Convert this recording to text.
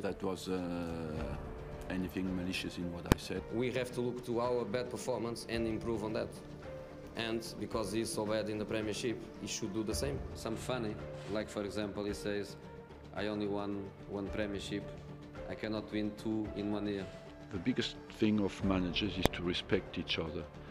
That was uh, anything malicious in what I said. We have to look to our bad performance and improve on that. And because he's so bad in the Premiership, he should do the same. Some funny, like for example, he says, I only won one Premiership, I cannot win two in one year. The biggest thing of managers is to respect each other